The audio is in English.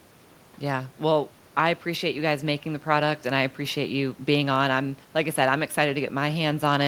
Yeah. Well, I appreciate you guys making the product and I appreciate you being on. I'm, like I said, I'm excited to get my hands on